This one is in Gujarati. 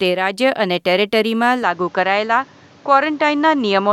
તે રાજ્ય અને ટેરેટરીમાં લાગુ કરાયેલા ક્વોરન્ટાઇનના નિયમોનું